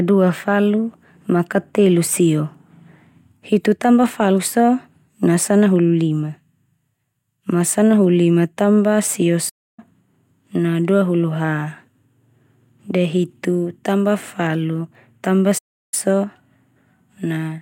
dua falu, ma ka telu sio. Hitu tambah falu so, na sanahulu lima. Ma sanahulu lima tambah sio na dua hulu ha. De hitu tambah falu tambah so na